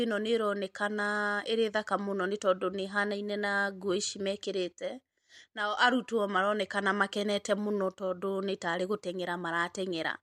ĩno nĩ ĩronekana ĩrĩ thaka mũno nĩ tondũ nĩ ĩhanaine na nguo ici mekĩrĩte, nao arutwo maronekana makenete mũno tondũ nĩ tarĩ gũteng'era marateng'era,